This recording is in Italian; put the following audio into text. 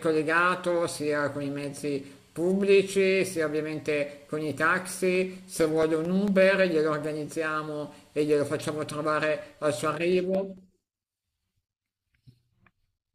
collegato sia con i mezzi pubblici, sia ovviamente con i taxi. Se vuole un Uber, glielo organizziamo e glielo facciamo trovare al suo arrivo.